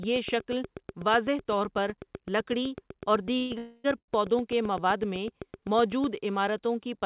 یہ شکل واضح طور پر لکڑی اور دیگر پودوں کے مواد میں موجود عمارتوں کی